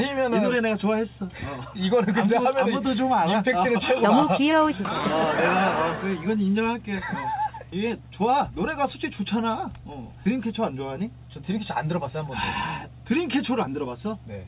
하면은 이 노래 내가 좋아했어. 어. 이거는 근데 아무 하면 아무도 좀 알아. 임팩트는 어. 최고 너무 귀여우시죠. 어, 내가 어, 그래, 이건 인정할게. 어. 이 좋아 노래가 솔직히 좋잖아 어. 드림캐쳐 안 좋아하니? 저 드림캐쳐 안 들어봤어요 한 번도 아, 드림캐쳐를 안 들어봤어? 네